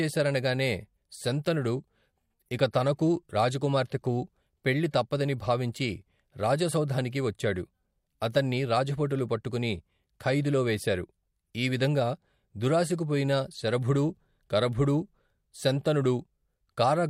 ఖైదుచేశారనగానే శంతనుడు ఇక తనకూ రాజకుమార్తెకూ పెళ్ళి తప్పదని భావించి రాజసౌధానికి వచ్చాడు, అతన్ని రాజభటులు పట్టుకుని ఖైదులో వేశారు, ఈ విధంగా దురాశకు పోయిన శరభుడూ కరభుడూ శంతనుడూ కారాగృహ